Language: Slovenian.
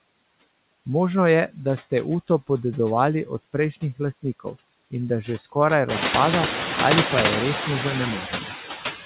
Možno je, da ste uto podedovali od prejšnjih lastnikov, in da že skoraj razpada ali pa je resno zanemarjena.